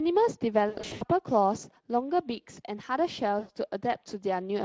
animals develop sharper claws longer beaks and harder shells to adapt to their